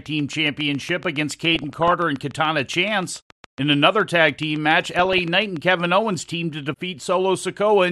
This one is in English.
Team Championship against Kayden Carter and Katana Chance. In another tag team match, LA Knight and Kevin Owens teamed to defeat Solo Sikoa and